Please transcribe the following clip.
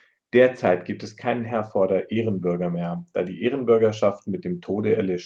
Derzeit gibt es keinen Herforder Ehrenbürger mehr, da die Ehrenbürgerschaft mit dem Tode erlischt.